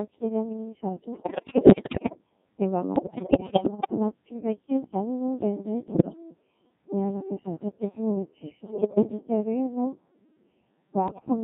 kely amin'ny zavatra hoe teknôlôjia dia mba mandeha any anaty natiora kely izany ianao indraindray dia mba miala amin'ilay zavatra teknôlôjia sy ny nomerika ireny ianao. Mba hafa